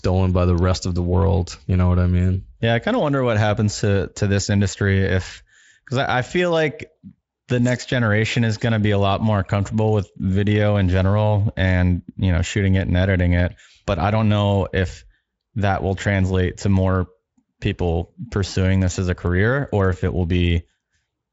stolen by the rest of the world. You know what I mean? Yeah, I kind of wonder what happens to to this industry if because I, I feel like the next generation is going to be a lot more comfortable with video in general and you know shooting it and editing it. But I don't know if that will translate to more people pursuing this as a career or if it will be